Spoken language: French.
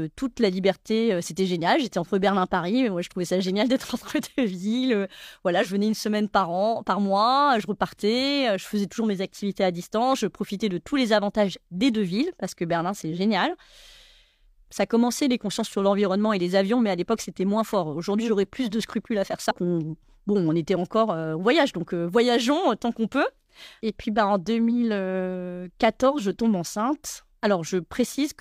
toute la liberté. Euh, c'était génial. J'étais entre Berlin et Paris, moi je trouvais ça génial d'être entre deux villes. Voilà, je venais une semaine par an, par mois, je repartais, je faisais toujours mes activités à distance, je profitais de tous les avantages des deux villes parce que Berlin c'est génial. Ça commençait les consciences sur l'environnement et les avions, mais à l'époque c'était moins fort. Aujourd'hui j'aurais plus de scrupules à faire ça, l'époque on Bon, on était encore au euh, voyage, donc euh, voyageons euh, tant qu'on peut. Et puis bah, en 2014, je tombe enceinte. Alors je précise que